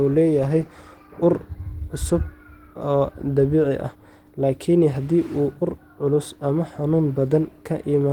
leeyahay ur cusub oo dabiici ah, laakiin haddii uu ur culus ama xanuun badan ka